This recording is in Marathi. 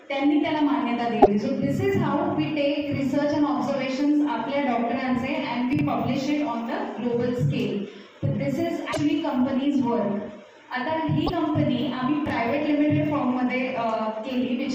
त्यांनी त्याला मान्यता दिली होती so this is how we take research and observation आपल्या डॉक्टरांचे and we publish it on the global scale तर this is actually companies work आता ही कंपनी आम्ही प्रायव्हेट लिमिटेड फॉर्ममध्ये केली विच